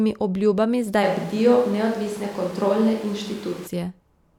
obljubami zdaj bdijo neodvisne kontrolne inštitucije.